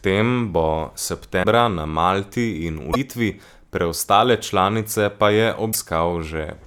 tem bo septembra na Malti in v Litvi, preostale članice pa je obiskal že